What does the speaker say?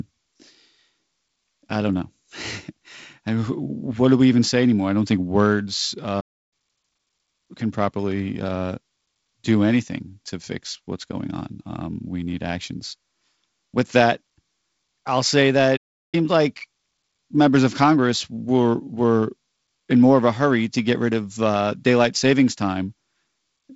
I don't know. what do we even say anymore? I don't think words uh, can properly uh, do anything to fix what's going on. Um, we need actions. With that, I'll say that seemed like members of Congress were were in more of a hurry to get rid of uh, daylight savings time